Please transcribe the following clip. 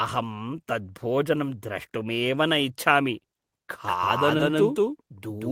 अहं तत् भोजनं द्रष्टुमेव न इच्छामि, खादनं तु दूरे।